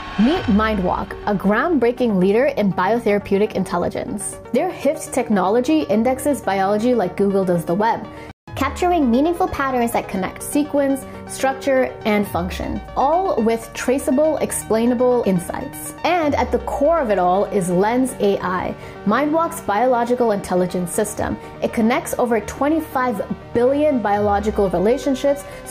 Meet MindWalk, a groundbreaking leader in biotherapeutic intelligence. Their HYFT technology indexes biology like Google does the web, capturing meaningful patterns that connect sequence, structure, and function, all with traceable, explainable insights. And at the core of it all is Lens AI, MindWalk's biological intelligence system. It connects over 25 billion biological relationships so